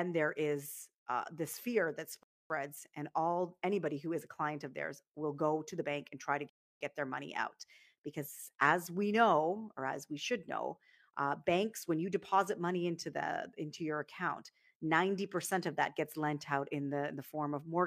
there is uh, this fear that spreads and all anybody who is a client of theirs will go to the bank and try to get their money out because as we know or as we should know uh, banks when you deposit money into the into your account 90% of that gets lent out in the, in the form of